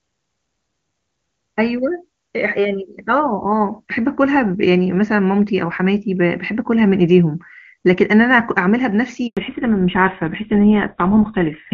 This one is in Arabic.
ايوه يعني اه اه بحب اكلها ب- يعني مثلا مامتي او حماتي ب- بحب اكلها من ايديهم لكن ان انا أك- اعملها بنفسي بحس ان أنا مش عارفه بحس ان هي طعمها مختلف